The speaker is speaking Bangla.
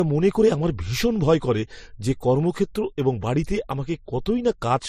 মনে করে আমার ভীষণ ভয় করে যে কর্মক্ষেত্র এবং বাড়িতে আমাকে কতই না কাজ